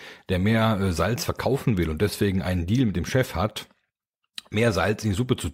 der mehr äh, Salz verkaufen will und deswegen einen Deal mit dem Chef hat, mehr Salz in die Suppe zu